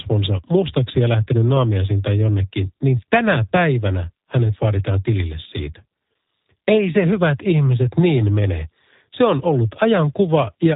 kasvonsa mustaksi ja lähtenyt naamiaisin tai jonnekin, niin tänä päivänä hänet vaaditaan tilille siitä. Ei se hyvät ihmiset niin mene. Se on ollut ajankuva ja